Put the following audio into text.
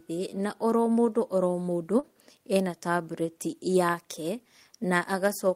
thĩĩ, na oro mũndũ oro mũndũ ena tablet yake, na agacoka